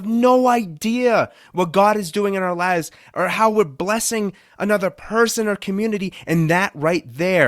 no idea what God is doing in our lives or how we're blessing another person or community. And that right there